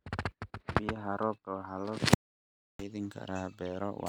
Biyaha roobka waxa loo kaydin karaa beero